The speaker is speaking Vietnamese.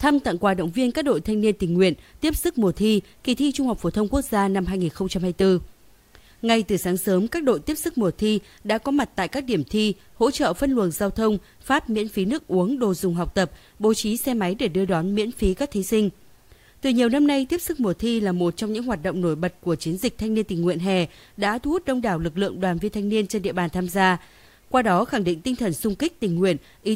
thăm tặng quà động viên các đội thanh niên tình nguyện tiếp sức mùa thi kỳ thi Trung học phổ thông quốc gia năm 2024. Ngay từ sáng sớm, các đội tiếp sức mùa thi đã có mặt tại các điểm thi, hỗ trợ phân luồng giao thông, phát miễn phí nước uống, đồ dùng học tập, bố trí xe máy để đưa đón miễn phí các thí sinh. Từ nhiều năm nay, tiếp sức mùa thi là một trong những hoạt động nổi bật của chiến dịch thanh niên tình nguyện hè đã thu hút đông đảo lực lượng đoàn viên thanh niên trên địa bàn tham gia. Qua đó khẳng định tinh thần sung kích tình nguyện, ý